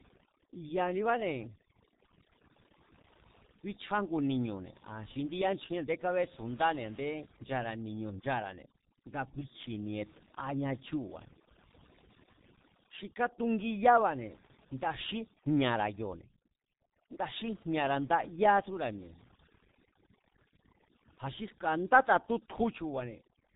ya̱nibáne̱, bíchjá ngu ni̱ñu̱ne̱, aa̱n xi indí yánchjinne a̱ndé kabetsu̱ndáne̱ a̱nde nchara̱ ni̱ñu̱ nchara̱ne̱ nga kui chi̱ne̱ta̱ña chúu̱ba̱ne̱, xi katugiyaba̱ne̱ nda xíjñára̱ kioo̱ne̱, ndaxíjña̱ra̱ ndayátsúra̱ mi̱e̱ne̱, a̱ xi jka̱ ndá ka̱ tutju chu̱ba̱ne̱,